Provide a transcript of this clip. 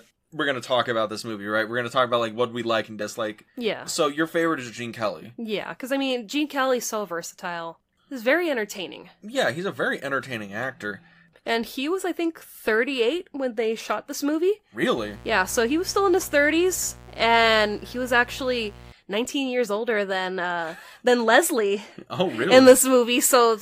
we're gonna talk about this movie, right? We're gonna talk about like what we like and dislike. Yeah. So your favorite is Gene Kelly. Yeah, because I mean Gene Kelly's so versatile. He's very entertaining. Yeah, he's a very entertaining actor. And he was, I think, 38 when they shot this movie. Really? Yeah, so he was still in his 30s, and he was actually 19 years older than uh than Leslie. Oh, really? In this movie, so it's